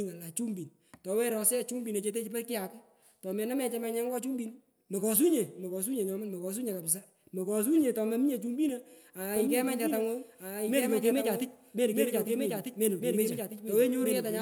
ngala chumbin towenyi iros ye chumbineche techu po kyak tomenamanyi chemanganyengu ngo chumbin moko. Sunye mokosunye nyoman mokosunye kapsa mokosunye kapsa mokosunye tominye chumbino aikemanyi tetangu melo kwokemecha melokemeha tuch kweli mmetokemecha itowenyi nyoru ye